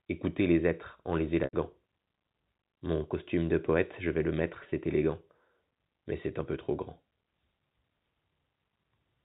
Écouter les êtres en les élaguant. Mon costume de poète, je vais le mettre, c'est élégant. Mais c'est un peu trop grand.